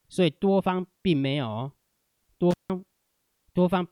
所以多方并没有，多方，多方并